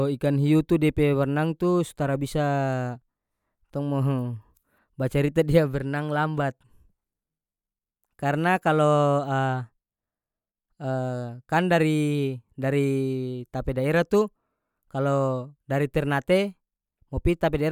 ikan hiu tu dia pe bernang tu so tara bisa tong mo bacarita dia bernang lambat karena kalo kan dari- dari ta pe daerah tu kalo dari ternate mo pi ta pe daerah